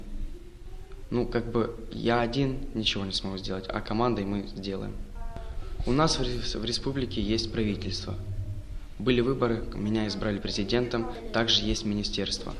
ну, как бы я один ничего не смогу сделать, а командой мы сделаем. У нас в республике есть правительство. Были выборы, меня избрали президентом, также есть министерство.